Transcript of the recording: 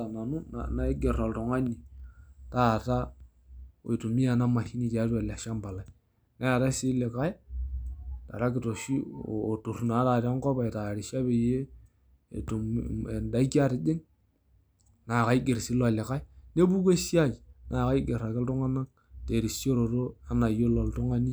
naiger oltungani taata oitumiyia ana imashini tiatua ilo shamba lai neetai sii likai tarakita oshi otur naake enkop aitayarisha pee endaki aatijing naa kaiger sii ilo likai nepuku esiaai naa kaiger ake ltunganak terisiroto enaiyolo ake ltungani